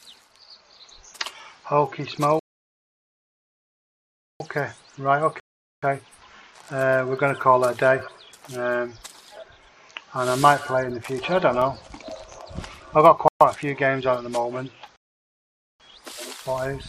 Hokey smoker. Right, okay. Uh, we're going to call that day. Um, and I might play in the future, I don't know. I've got quite a few games on at the moment. But